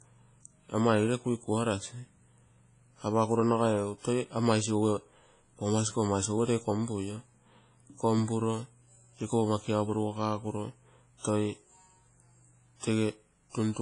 ama egere kui kuarasi. Apakuro egu tege ama isigoue, poga siku ama isigoue toi kompuio, kompuro iko pogomma kiau porugakakuro, toi tege tuntugu,